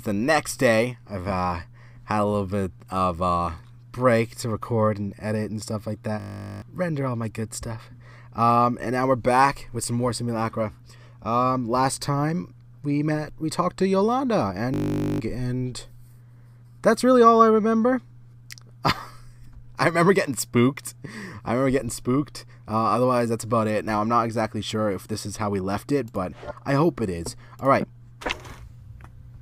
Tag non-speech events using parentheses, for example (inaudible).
the next day. I've uh, had a little bit of a uh, break to record and edit and stuff like that. Render all my good stuff. Um, and now we're back with some more Simulacra. Um, last time we met, we talked to Yolanda and and that's really all I remember. (laughs) I remember getting spooked. I remember getting spooked. Uh, otherwise, that's about it. Now, I'm not exactly sure if this is how we left it, but I hope it is. All right.